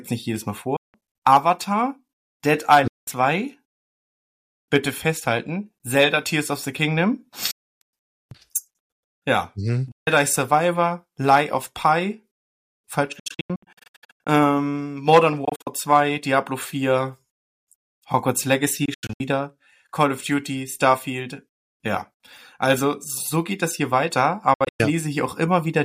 jetzt nicht jedes Mal vor. Avatar, Dead Island 2, bitte festhalten, Zelda Tears of the Kingdom. Ja, mhm. Jedi Survivor, Lie of Pi, falsch geschrieben, ähm, Modern Warfare 2, Diablo 4, Hogwarts Legacy, schon wieder, Call of Duty, Starfield, ja. Also so geht das hier weiter, aber ich ja. lese hier auch immer wieder